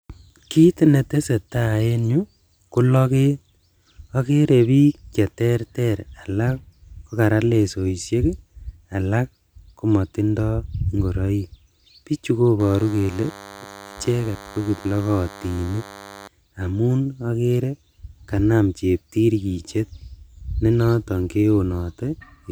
Kit netesee taa en yu koloket okere bik cheterter alak kokarat lesoishek ii alak komotindo ingoroik, bichu koboru keke icheket kokiblokitinik amun okere kanam cheptirkichet nenoton keonote